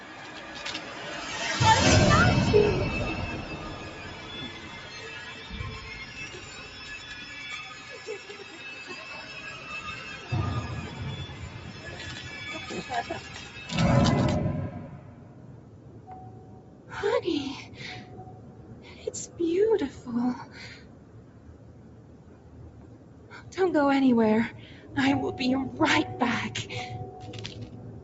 It's beautiful. Don't go anywhere. I will be right back.